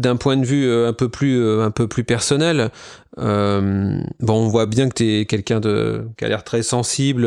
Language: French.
d'un point de vue euh, un peu plus, euh, un peu plus personnel, bon, on voit bien que tu es quelqu'un de qui a l'air très sensible,